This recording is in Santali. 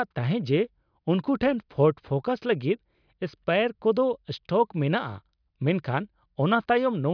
ᱛᱟᱦᱮᱸᱜ ᱡᱮ ᱩᱱᱠᱩ ᱴᱷᱮᱱ ᱯᱷᱳᱨᱰ ᱯᱷᱳᱠᱟᱥ ᱞᱟᱹᱜᱤᱫ ᱥᱯᱮᱭᱟᱨ ᱠᱚᱫᱚ ᱥᱴᱚᱠ ᱢᱮᱱᱟᱜᱼᱟ ᱢᱮᱱᱠᱷᱟᱱ ᱚᱱᱟ ᱛᱟᱭᱚᱢ